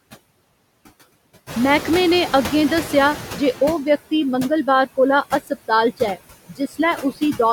मैह्‌‌‌कमे ने अग्गें दस्सेआ जे ओह्‌‌ व्यक्ति मंगलबार कोला हस्पताल च ऐ जिसलै उसी